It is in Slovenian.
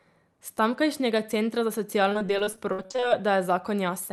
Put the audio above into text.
S tamkajšnjega centra za socialno delo sporočajo, da je zakon jasen.